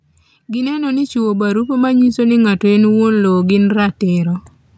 Gineno ni chiwo barupe manyisoni nga'ato en wuon lowo gin ratiro.